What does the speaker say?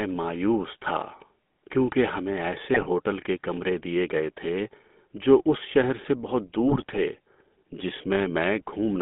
مایوس تھا کیونکہ ہمیں ایسے ہوٹل کے کمرے دیے گئے تھے جو اس شہر سے بہت دور تھے جس میں میں گھومنا